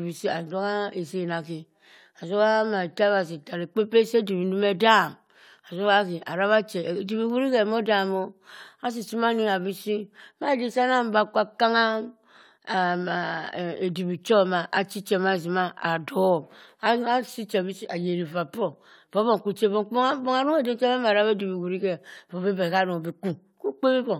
azoha ezen akhe, ozoha itabhjasi tara ekpo pyah esa edibhi ndo edaam azoha akhe ara bha che. Edibhi awri ghe modam o. Asisi mando nyak biship. Madi sa ana bembe akwa kam=ngha edighi cho ma achi che ma si si maa adohb. Achi ohe biship ayeri vaa porh bobong kwu chi bong ha rongha ede chi beh ama rabha edibhi ewuri khe o? Obi beh harong. mbi kwu, kwu nkpebhi bong.